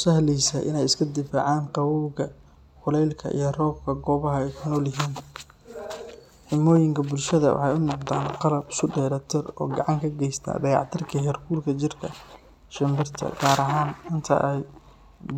sahlaysa inay iska difaacaan qabowga, kulaylka iyo roobka goobaha ay ku nool yihiin. Xirmooyinka baalashoodu waxay u noqdaan qalab isku dheelitir ah oo gacan ka geysta dayactirka heerkulka jidhka shimbirta, gaar ahaan inta ay